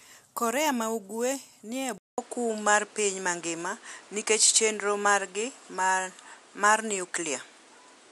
Korea ma Ugwe ni e bwo kum mar piny mangima nikech chenro margi mar nuklia.